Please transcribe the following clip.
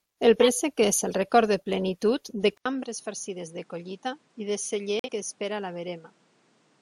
El préssec és el record de plenitud de cambres farcides de collita i de celler que espera la verema.